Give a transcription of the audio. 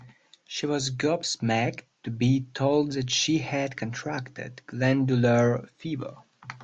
She was gobsmacked to be told that she had contracted glandular fever